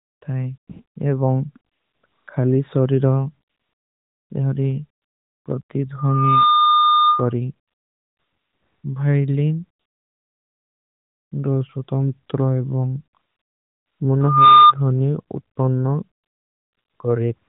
ଥାଈ। ଏବଂଗ ଖାଲୀ ସରୀର ଜହରୀ ପ୍ରତିଦ୍ଧଵନୀ କରେଂ। ଭୈଲିଂଗ ଦୋ ସୁତଂତ୍ର ଏବଂଗ ମୁନହଯ ଧନୀ ଉତ୍ପନନ କରେଂ।